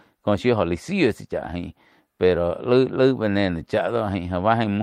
ko shiu jo laih siu tsá cha jain pero laig laig veneno cha do ain ba ain mu